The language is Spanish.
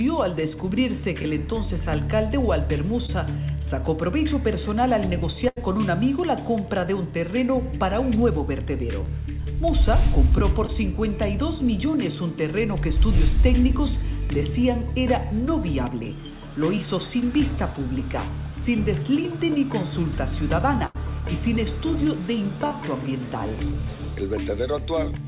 al descubrirse que el entonces alcalde Walter Musa sacó provecho personal al negociar con un amigo la compra de un terreno para un nuevo vertedero. Musa compró por 52 millones un terreno que estudios técnicos decían era no viable. Lo hizo sin vista pública, sin deslinde ni consulta ciudadana y sin estudio de impacto ambiental el vertedero actual,